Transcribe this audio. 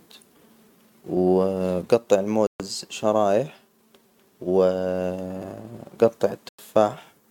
و جطع الموزشرايح و جطع التفاح